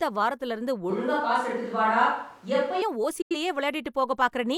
வாரத்துல இருந்து ஒழுங்கா காசு எடுத்துட்டு வா டா. எப்போயும் ஓசிலேயே விளையாடிட்டுப் போகக் பார்க்குற நீ.